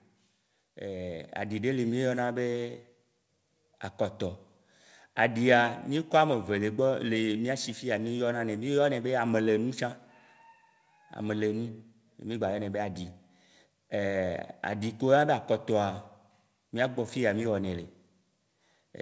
aɖi ɖe li yi mì yɔna be akɔtɔ, aɖi ya nyikɔ ame eve le gbɔ le mìasi fiya mì yɔna nɛ. Mì yɔ nɛ be amelenu tsã, amelenu, mì gba yɔ nɛ be aɖi. Aɖi ke wo yɔna be akɔtɔa, mì gbɔ fiya mì wɔ nɛ le,